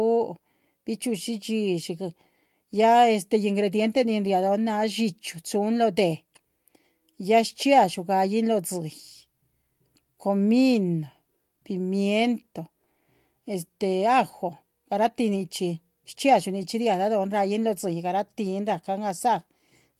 bichxi´ushi yidhzi ya este ingrediente ni nnah ria lóhn naah dxíchyu chún lóh deh ya shchxiadxú ga’yin lóh dzíyih, comino, pimiento, este ajo,. garahti nichxí shchxiadxú nichxí riara lóhnn- ra’yin lóh dzíyih garahti racan asar